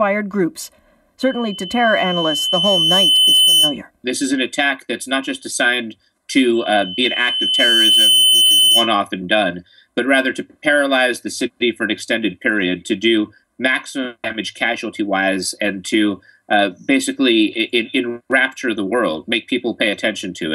inspired groups. Certainly to terror analysts, the whole night is familiar. This is an attack that's not just designed to uh, be an act of terrorism, which is one off and done, but rather to paralyze the city for an extended period, to do maximum damage casualty wise, and to uh, basically enrapture the world, make people pay attention to